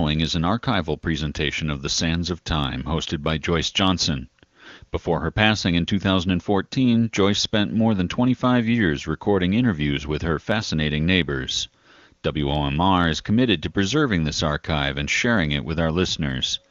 is an archival presentation of The Sands of Time, hosted by Joyce Johnson. Before her passing in 2014, Joyce spent more than 25 years recording interviews with her fascinating neighbors. WOMR is committed to preserving this archive and sharing it with our listeners.